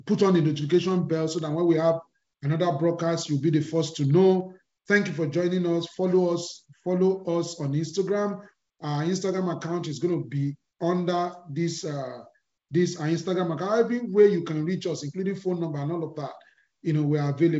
put on the notification bell so that when we have another broadcast, you'll be the first to know. Thank you for joining us. Follow us. Follow us on Instagram. Our Instagram account is going to be under this uh, this our Instagram account. Every way you can reach us, including phone number and all of that, you know, we are available.